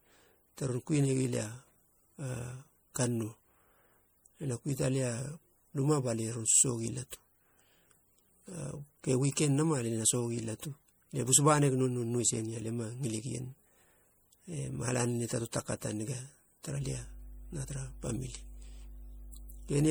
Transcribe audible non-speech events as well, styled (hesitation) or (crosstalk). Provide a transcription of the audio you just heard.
te ron negilia (hesitation) kannou. Lie na kui taleia luma balie ron sösoho gi latu, a ke wiken nama alie na soho gi latu, lie bus ba neg nonei nois eni. Lie ma ngile gien, ema hala nane taka ta niga tara lia na tara pamili. Keni